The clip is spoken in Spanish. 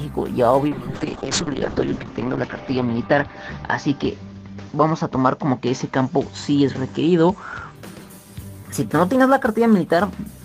México, ya obviamente es obligatorio que tenga la cartilla militar, así que vamos a tomar como que ese campo sí es requerido si no tienes la cartilla militar,